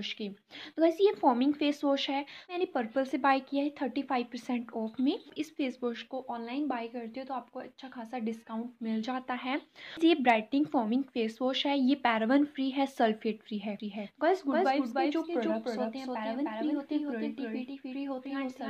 wash की तो वैसे ये फॉर्मिंग फेस वॉश है मैंने पर्पल से बाय किया है थर्टी फाइव परसेंट ऑफ में इस फेस वॉश को ऑनलाइन बाय करती हो तो आपको अच्छा खासा डिस्काउंट मिल जाता है ये ब्राइटनिंग फॉर्मिंग फेस वॉश है ये पैरावन फ्री है सल्फेट फ्री है बिकॉज गुड वाइफ्स के जो प्रोडक्ट्स होते हैं पैरावन फ्री होते हैं क्रोल्टी फ्री होते हैं एंड